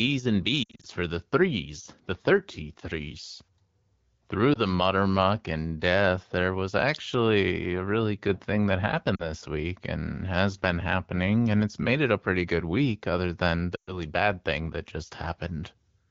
peas and bees for the threes, the thirty threes. Through the muttermuck and death, there was actually a really good thing that happened this week and has been happening, and it's made it a pretty good week, other than the really bad thing that just happened.